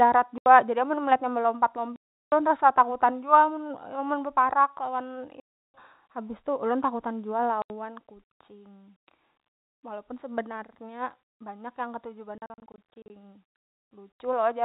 didarat jua jadi amun melihat nya melompat- lompat ulun rasa takutan jua mun- mun beparak lawan habis tu ulun takutan jua lawan kucing walaupun sebenarnya banyak yang ketuju banar lawan kucing lucu lo jar